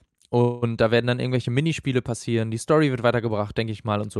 Und da werden dann irgendwelche Minispiele passieren, die Story wird weitergebracht, denke ich mal, und